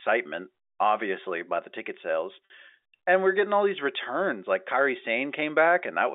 excitement, obviously, by the ticket sales, and we're getting all these returns. Like Kairi Sane came back, and that